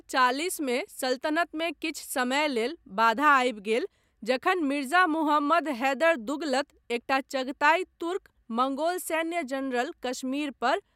चालिस मे सल्तनतमे किछु समय लेल बाधा आबि गेल जखन मिर्जा मुहम्मद हैदर दुगलत, एकटा चगताई तुर्क मंगोल सैन्य जनरल कश्मीर पर